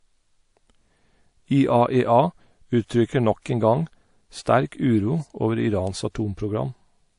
IAEA uttrykker nok en gang sterk uro over Irans atomprogram.